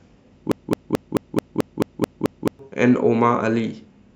and Omar Ali